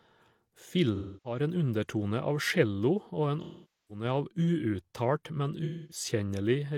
Filmen en undertone av cello og en av uuttalt, men umiskjennelig